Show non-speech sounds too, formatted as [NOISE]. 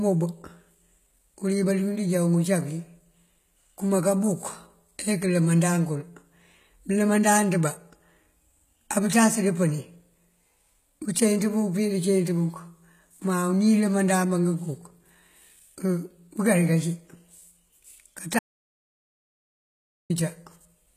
umob. Uwël uwí balund joo uncak kumáa káabuk ayá këlëmandáan kël. Mëlëmandan bá abëncaţ këpëni bënceenc bí umpí yël ceenc bunk má unin lëmandan ngëbuk [HESITATION] bëgá díka cí kanţas uwínţa.